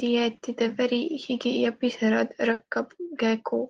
trennide-dieetide veri, higi ja pisarad, rõkkab GQ.